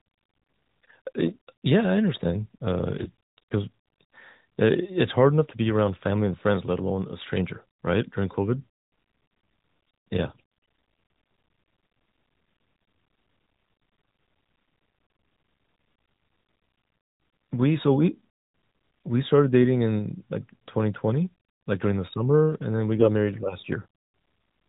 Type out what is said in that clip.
yeah, I understand. Uh, it because it's hard enough to be around family and friends, let alone a stranger, right? During COVID. Yeah. We so we we started dating in like 2020, like during the summer, and then we got married last year.